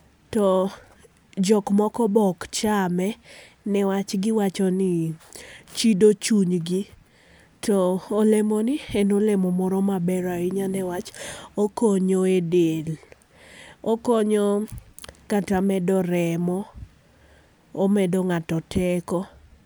To jok moko be ok chame ne wach gi wacho ni chido chuny gi to olemo ni en olemo moro ma ber ainya niwach okonyo e del, okonyo kata e medo remo ,omedo ng'ato teko